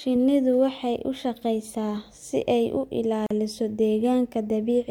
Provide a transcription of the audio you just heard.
Shinnidu waxay u shaqeysaa si ay u ilaaliso deegaanka dabiiciga